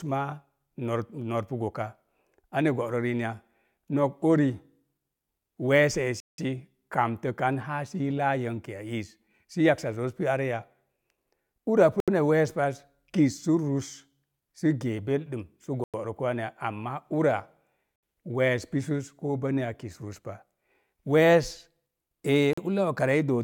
maa nor nor pu goka. Ane gera riin ya? Nok ori we̱e̱sa esi kamtə kan haa sa i laa yonkiya iiz, sə yaksa zok pu areya? Ura puna we̱e̱s paz, kis sə rus, sə gee belɗum sə, bo̱'rə ko aneya, amma ura we̱e̱s pisus koo bonneya kis rus pa. We̱e̱s, ee ulla okarə i doo